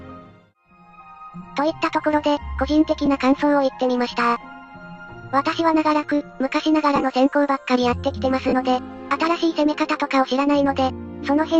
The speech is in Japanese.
といったところで、個人的な感想を言ってみました。私は長らく、昔ながらの先行ばっかりやってきてますので、新しい攻め方とかを知らないので、その辺